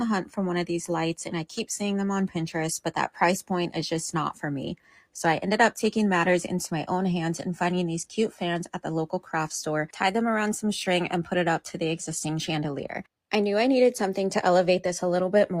the hunt for one of these lights and I keep seeing them on Pinterest, but that price point is just not for me. So I ended up taking matters into my own hands and finding these cute fans at the local craft store, tied them around some string and put it up to the existing chandelier. I knew I needed something to elevate this a little bit more,